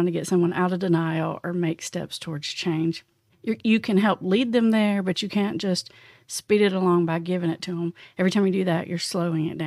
to get someone out of denial or make steps towards change. You're, you can help lead them there, but you can't just speed it along by giving it to them. Every time you do that, you're slowing it